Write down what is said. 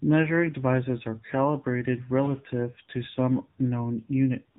Measuring devices are calibrated relative to some known unit.